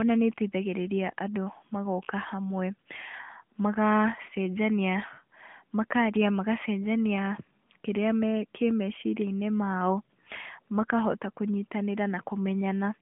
ona nĩ ĩteithagĩrĩria andũ magoka hamwe magacenjania, makaria magacenjania kĩrĩa kĩ meciria-inĩ mao makahota kũnyitanĩra na kũmenyana.